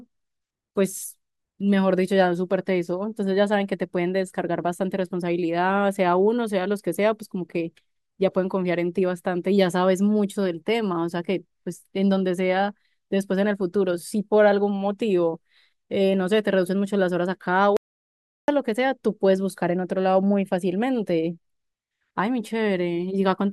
pues, mejor dicho, ya súper te hizo. Entonces ya saben que te pueden descargar bastante responsabilidad, sea uno, sea los que sea, pues como que ya pueden confiar en ti bastante y ya sabes mucho del tema, o sea que, pues, en donde sea, después en el futuro, si por algún motivo, eh, no sé, te reducen mucho las horas acá, bueno, lo que sea, tú puedes buscar en otro lado muy fácilmente Ay, muy chévere. Y ya con